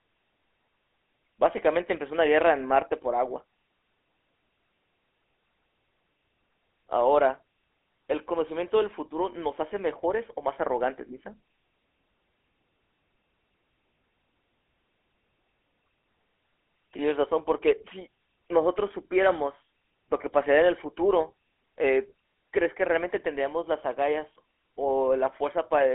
Básicamente empezó una guerra en Marte por agua. Ahora, ¿el conocimiento del futuro nos hace mejores o más arrogantes, Misa? Tienes razón, porque si nosotros supiéramos lo que pasaría en el futuro, eh, ¿crees que realmente tendríamos las agallas o la fuerza para